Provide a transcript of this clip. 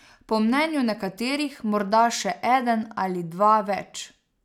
Po mnenju nekaterih morda še eden ali dva več.